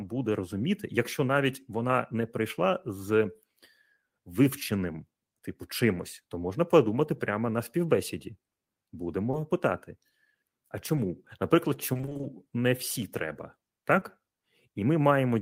буде розуміти, якщо навіть вона не прийшла з вивченим типу, чимось, то можна подумати прямо на співбесіді. Будемо питати. А чому? Наприклад, чому не всі треба, так? І ми маємо